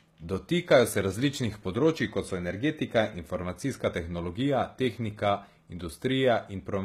Dotikajo se različnih področij, kot so energetika, informacijska tehnologija, tehnika, industrija in